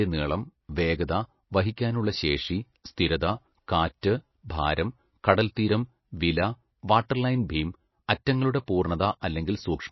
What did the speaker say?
നീളം, വേഗത, വഹിക്കാനുള്ള ശേഷി, സ്ഥിരത, കാറ്റ്, ഭാരം, കടൽത്തീരം, വില, വാട്ടർലൈൻ ബീം, അറ്റങ്ങളുടെ പൂർണ്ണത അല്ലെങ്കിൽ സൂക്ഷ്മത,